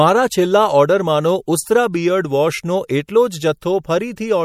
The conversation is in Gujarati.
મારા છેલ્લા ઑર્ડરમાંનો ઉસ્ત્રા બીઅર્ડ વૉશનો એટલો જ જથ્થો ફરીથી